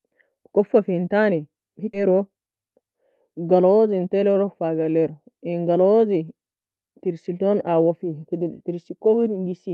kuffa fin tani, Hikir galairo? Galaoz en teriae log fa galair en galozi teriae tone awa fe terisi kogor en gesie